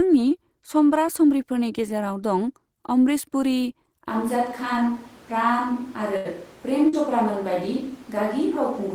बिथांनि समब्रा समब्रिफोरनि गेजेराव दं अमरीश पुरी, आमजाद खान, प्राण आरो प्रेम च'पड़ामोनबायदि गागि फावखुंगुरफोर।